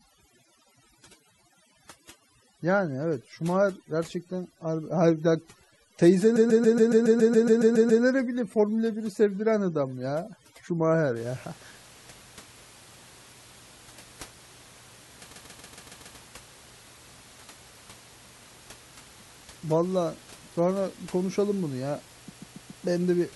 Yani evet Schumacher gerçekten har- harbiden teyzelere bile Formula biri sevdiren adam ya. Schumacher ya. Valla sonra bir konuşalım bunu ya. Ben de bir